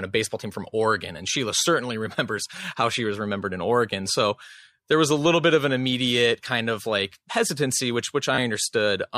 on a baseball team from Oregon, and Sheila certainly remembers how she was remembered in Oregon. So there was a little bit of an immediate kind of like hesitancy, which which I understood.